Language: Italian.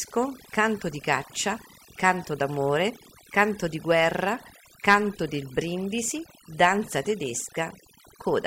canto di caccia, canto d'amore, canto di guerra, canto del brindisi, danza tedesca, coda.